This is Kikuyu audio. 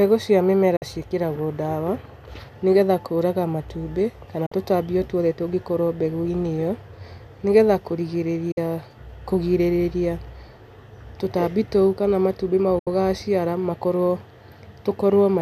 Mbegũ cia mĩmera ciĩkĩragwo dawa nĩgetha kũraga matumbĩ kana tũtambi o twothe tũngĩkorwo mbegũ-inĩ ĩyo, nĩgetha kũgirĩrĩria tũtambi tũu kana matumbĩ mau gũgaciara tũkorwo